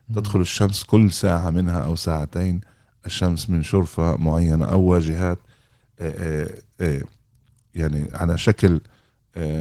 تدخل الشمس كل ساعة منها أو ساعتين الشمس من شرفة معينة أو واجهات آه، آه، يعني على شكل